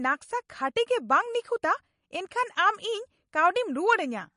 ᱱᱟᱠᱥᱟ ᱠᱷᱟᱹᱴᱤ ᱜᱮ ᱵᱟᱝ ᱱᱤᱠᱷᱩᱛᱼᱟ, ᱮᱱᱠᱷᱟᱱ ᱟᱢ ᱤᱧ ᱠᱟᱹᱣᱰᱤᱢ ᱨᱩᱣᱟᱹᱲ ᱟᱧᱟ ᱾